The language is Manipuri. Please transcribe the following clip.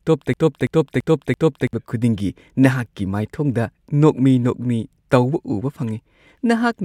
ꯄꯥꯏꯕ ꯈꯨꯗꯤꯡꯒꯤ ꯅꯍꯥꯛꯀꯤ ꯃꯥꯏꯊꯣꯡꯗ ꯅꯣꯛꯃꯤ-ꯅꯣꯛꯃꯤ ꯇꯧꯕ ꯎꯕ ꯐꯪꯉꯤ꯫ ꯅꯍꯥꯛꯅ